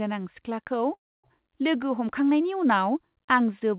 गोनां सिख्लाखौ लोगो हमखांनायनि उनाव आं